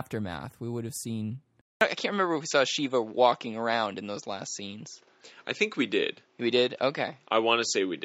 aftermath. We would have seen. I don't. I can't remember if we saw Shiva walking around in those last scenes. I think we did. We did. Okay. I want to say we